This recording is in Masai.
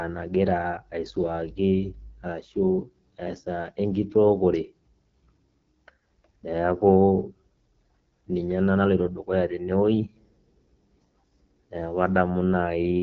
nagira aisuaki ashu esaa enkitokore, neeku ninye ena naloito dukuya tenewoi. Neeku adamu nai